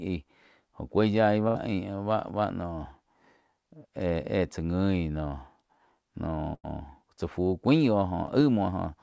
aíh joh cuoih yaíh báh ain bah-báh noh éh-éh tsá ngui noh tsá fu cuáin oh jo aig muoh jóh